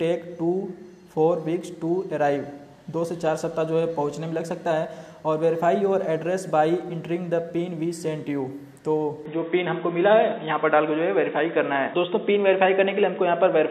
take two four weeks to arrive दो से चार सप्ताह जो है पहुँचने में लग सकता है और verify your address by entering the pin we sent you तो जो पिन हमको मिला है यहाँ पर डाल के जो है वेरीफाई करना है दोस्तों पिन वेरीफाई करने के लिए हमको यहाँ पर वेरीफाई